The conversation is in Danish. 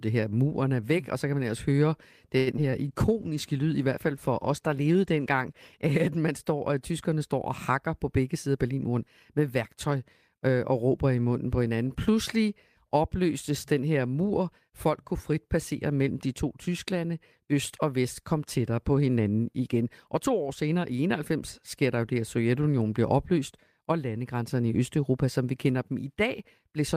det her. Muren er væk, og så kan man ellers høre den her ikoniske lyd, i hvert fald for os, der levede dengang, at man står, at tyskerne står og hakker på begge sider af Berlinmuren med værktøj øh, og råber i munden på hinanden. Pludselig opløstes den her mur. Folk kunne frit passere mellem de to Tysklande. Øst og vest kom tættere på hinanden igen. Og to år senere, i 91, sker der jo det, at Sovjetunionen bliver opløst, og landegrænserne i Østeuropa, som vi kender dem i dag, blev så